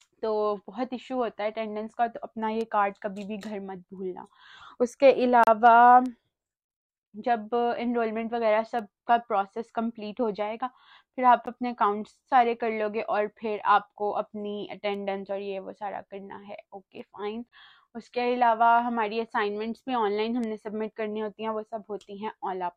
तो बहुत इशू होता है अटेंडेंस का तो अपना ये कार्ड कभी भी घर मत भूलना उसके अलावा जब इनरोलमेंट वगैरह सब का प्रोसेस कंप्लीट हो जाएगा फिर आप अपने अकाउंट सारे कर लोगे और फिर आपको अपनी अटेंडेंस और ये वो सारा करना है ओके फाइन उसके अलावा हमारी असाइनमेंट्स भी ऑनलाइन हमने सबमिट करनी होती हैं वो सब होती हैं ओला